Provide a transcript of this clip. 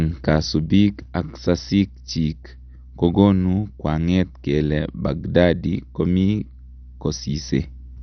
Eng' kasubiik ak sasik chiik kogonu kwang'et kele Baghdadi komii kosise.